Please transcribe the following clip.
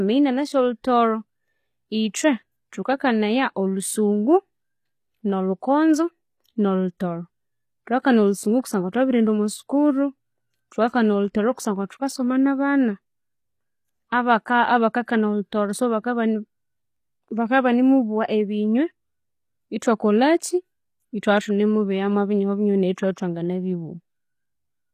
eyo anasi olhuthoro ithwe thukakanaya olhusungu no lhukonzo no lhutoro thuakakanaya olhusungu kusangwa thwabirighenda omwa sukuru, thukakanaya olhutoro kusangwa thukasoma na bana abakakanaya olhutoro so bakabya ibanibugha ebinywe ithwakolhaki ithwasyabya ithunimubyamu binyoho binyoho neryu ithwabya ithwana lhubugha.